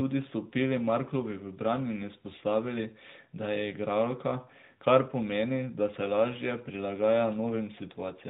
tudi stopili Marklovi v bran in izpostavili, da je igralka, kar pomeni, da se lažje prilagaja novim situacijam.